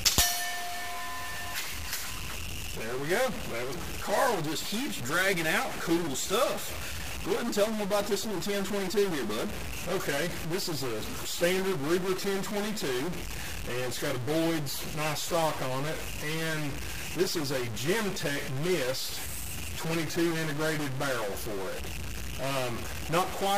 There we go. That was Carl just keeps dragging out cool stuff. Go ahead and tell them about this little 1022 here, bud. Okay, this is a standard Ruger 1022, and it's got a Boyd's nice stock on it, and this is a Gemtech Mist 22 integrated barrel for it. Um, not quite